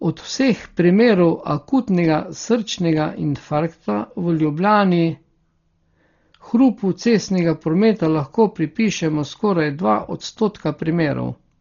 Od vseh primerov akutnega srčnega infarkta v Ljubljani hrupu cestnega prometa lahko pripišemo skoraj dva odstotka primerov.